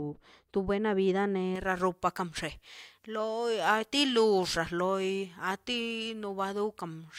to buena vida ne torra kam xe loi a ti lu uxa loi a ti loba dukan